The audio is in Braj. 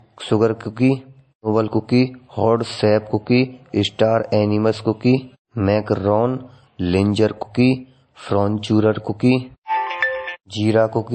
Sugar cookie. Hot chef cookie, star आनीस कुकी, मकरॉन लिंगर कुकी, फ्रॉन्चुरार कुकी। जीरा कुकी,